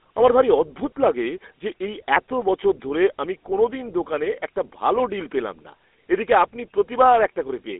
আমার ভারী অদ্ভুত লাগে যে এই এতো বছর ধরে আমি কোনোদিন দোকানে একটা ভালো ডিল পেলাম না এদিকে আপনি প্রতিবার একটা করে পেয়ে